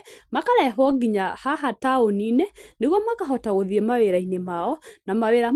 makarehwo nginya haha taũni-inĩ, nĩguo makahota gũthiĩ mawĩra-inĩ mao, na mawĩra